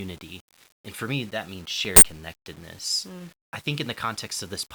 unity. And for me, that means shared connectedness. Mm. I think in the context of this